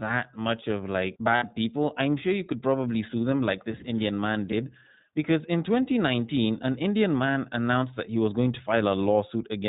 that much of like bad people, I'm sure you could probably sue them like this Indian man did. Because in 2019, an Indian man announced that he was going to file a lawsuit